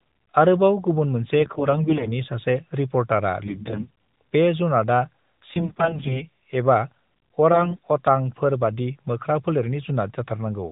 आरोबाव गुबुन मोनसे खौरां बिलाइनि सासे रिपर्टार आ लिरदों बे जुनातआ सिमपान् जि एबा अरां अटां फोर बादि मोख्रा फेलेरनि जुनात जाथारनांगौ